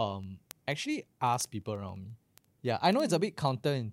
um actually ask people around me. Yeah, I know it's a bit counterintuitive.